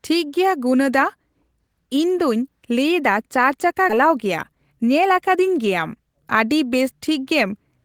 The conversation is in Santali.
ᱴᱷᱤᱠᱜᱮᱭᱟ ᱜᱩᱱᱟ ᱫᱟ ᱤᱧᱫᱚᱧ ᱞᱟᱹᱭᱮᱫᱟ ᱪᱟᱨᱪᱟᱠᱟ ᱪᱟᱞᱟᱣ ᱜᱮᱭᱟ ᱧᱮᱞ ᱟᱠᱟᱫᱤᱧ ᱜᱮᱭᱟᱢ ᱟᱹᱰᱤ ᱵᱮᱥ ᱴᱷᱤᱠᱜᱮᱢ